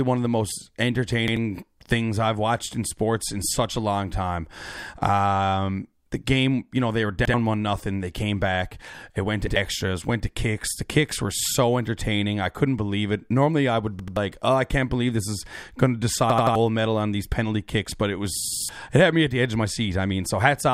one of the most entertaining things I've watched in sports in such a long time. Um, the game, you know, they were down one nothing. They came back. It went to extras, went to kicks. The kicks were so entertaining. I couldn't believe it. Normally, I would be like, "Oh, I can't believe this is going to decide a gold medal on these penalty kicks." But it was, it had me at the edge of my seat. I mean, so hats